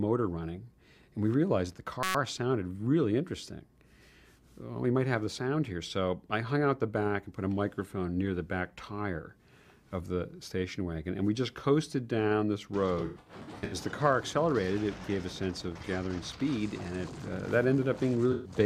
motor running. And we realized that the car sounded really interesting. Well, we might have the sound here. So I hung out the back and put a microphone near the back tire of the station wagon. And we just coasted down this road and as the car accelerated, it gave a sense of gathering speed, and it, uh, that ended up being really